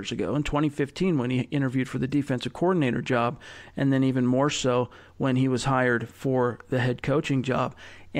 ago in 2015 when he interviewed for the defensive coordinator job and then even more so when he was hired for the head coaching job.